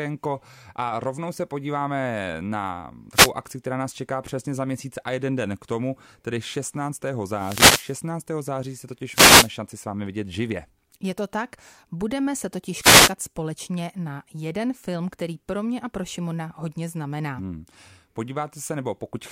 okénko a rovnou se podíváme na takovou akci, která nás čeká přesně za měsíc a jeden den k tomu, tedy 16. září. 16. září se totiž máme šanci s vámi vidět živě. Je to tak, budeme se totiž koukat společně na jeden film, který pro mě a pro Šimona hodně znamená. Hmm. Podíváte se, nebo pokud